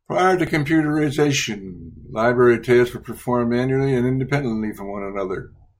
Prior to computerization, library tasks were performed manually and independently from one another.